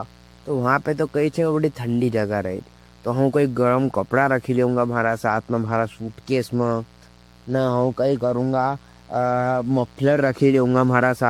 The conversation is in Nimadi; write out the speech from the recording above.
तो वहाँ पे तो कहीचे वड़ी थंडी जगा रहे थे। तो हम कोई गरम कपड़ा रखे लेओंगा मारा साथ मारा सूटकेस में। ना हम कोई करूंगा मॉफलर रखे लेओंगा मारा साथ